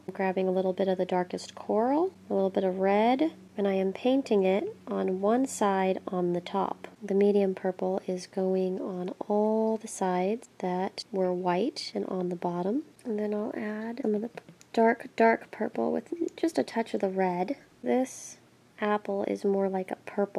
I'm grabbing a little bit of the darkest coral, a little bit of red, and I am painting it on one side on the top. The medium purple is going on all the sides that were white and on the bottom. And then I'll add some of the dark, dark purple with just a touch of the red. This apple is more like a purple